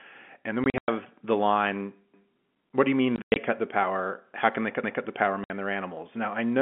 and then we have the line what do you mean they cut the power? How can they cut the power, man? They're animals. Now, I